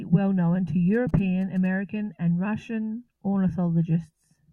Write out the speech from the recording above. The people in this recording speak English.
well-known to European, American and Russian ornithologists.